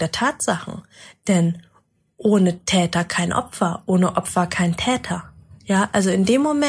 der Tatsachen, denn ohne Täter kein Opfer, ohne Opfer kein Täter. Ja, also in dem Moment,